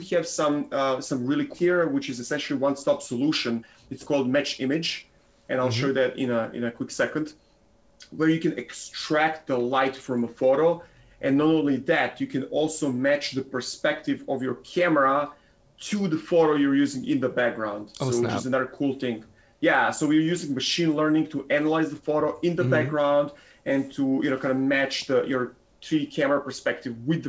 have some uh, some really here, which is essentially one stop solution. It's called Match Image, and I'll mm-hmm. show that in a in a quick second, where you can extract the light from a photo, and not only that, you can also match the perspective of your camera to the photo you're using in the background. Oh, so, snap. which is another cool thing. Yeah, so we're using machine learning to analyze the photo in the mm-hmm. background and to you know kind of match the your 3D camera perspective with the